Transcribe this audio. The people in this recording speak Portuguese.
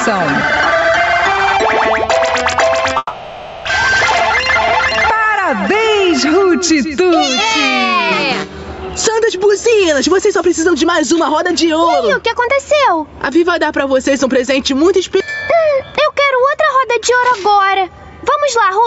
premiação. Parabéns, Ruth Tuti! É! Santas buzinas, vocês só precisam de mais uma roda de ouro. E aí, o que aconteceu? A Vi vai dar pra vocês um presente muito especial. Hum, eu quero outra roda de ouro agora. Vamos lá, Ruth,